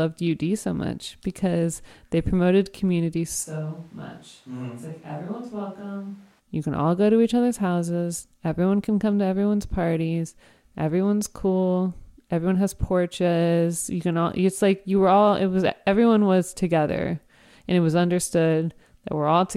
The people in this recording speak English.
loved UD so much because they promoted community so much. Mm-hmm. It's like everyone's welcome. You can all go to each other's houses. Everyone can come to everyone's parties. Everyone's cool. Everyone has porches. You can all, it's like you were all, it was, everyone was together and it was understood that we're all